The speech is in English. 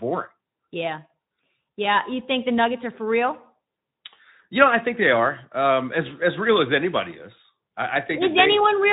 boring. Yeah, yeah. You think the Nuggets are for real? You know, I think they are um, as as real as anybody is. I, I think. Is they, anyone real